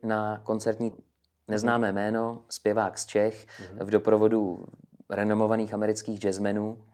na koncertní Neznámé mhm. jméno, zpěvák z Čech, mhm. v doprovodu renomovaných amerických jazzmenů,